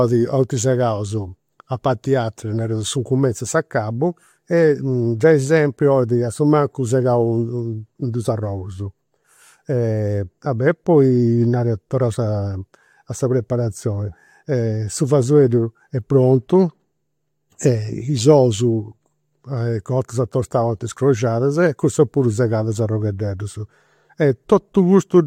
'olint segaus a parti e atera, nareus a su cumenzu e a s'acabu, giai sempri 'olit asumancus segau in dus arrogus. Ah beh e poi torraus a a sa preparazioni. Su fasobeddu est prontu e is ous, cotus a tostau 'olint scroxadas e cussas puru a arroghededdus. Totu custu